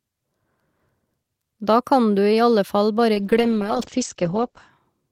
Da kan du i alle fall bare glemme alt fiskehåp.